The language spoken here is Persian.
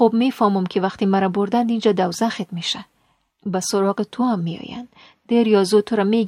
خوب میفهمم که وقتی مرا بردند اینجا دوزخت میشن به سراغ تو هم میآیند دیر تو را